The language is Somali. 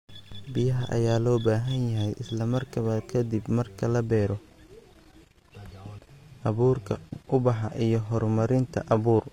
"Biyaha ayaa loo baahan yahay isla markaaba ka dib marka la beero, abuurka, ubaxa iyo horumarinta abuur."